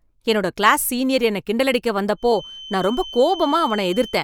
என்னோட class senior என்னைக் கிண்டலடிக்க வந்தப்போ நான் ரொம்ப கோபமா அவனை எதிர்த்தேன்.